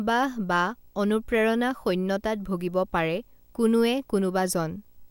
বাঃ বা অনুপ্ৰেৰণা শূন্যতাত ভুগিব পাৰে কোনোৱে কোনোবাজন